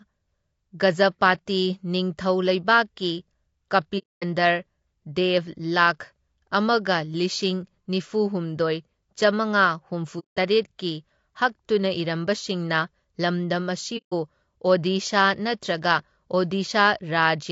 ꯒꯖꯥꯄꯇꯤ ꯅꯤꯡꯊꯧ ꯂꯩꯕꯥꯛꯀꯤ ꯀꯄꯤꯂꯦꯟꯗ꯭ꯔ ꯗꯦꯕ ꯂꯥꯛꯈ ꯑꯃꯒ ꯂꯤꯁꯤꯡ ꯅꯤꯐꯨꯍꯨꯝꯗꯣꯢ ꯆꯥꯝꯃꯉꯥ ꯍꯨꯝꯐꯨꯇꯔꯦꯠꯀꯤ ꯍꯛꯇꯨꯅ ꯏꯔꯝꯕꯁꯤꯡꯅ ꯂꯝꯗꯝ ꯑꯁꯤꯕꯨ ꯑꯣꯗꯤꯁꯥ ꯅꯠꯇ꯭ꯔꯒ ꯑꯣꯗꯤꯁꯥ ꯔꯥꯖ꯭ꯌ